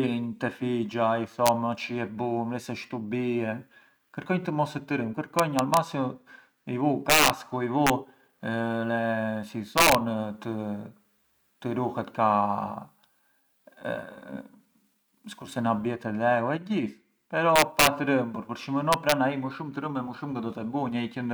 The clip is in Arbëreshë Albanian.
lurinj te fixha e i thom “çë bun, vrej se shtu bie”, kërkonj të mos e trëmb, kërkonj au massimu të i vu u cascu, i vu le si i thonë të ruhet… të ruhet ka skurse na bie te dheu e gjithë, però pa trëmbur përçë më no ai më shumë trëmbet më shumë ngë do të e bunj e i